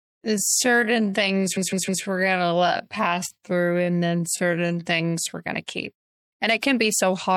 certain things we're going to let pass through and then certain things we're going to keep. And it can be so